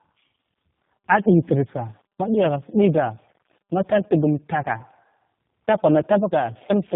a ɗəytirsa ma ɗiyga ɗiga a ɗəytirsa ma ɗzyga ɗiga ma tal təg umtaka tap ghna tap ga thunthig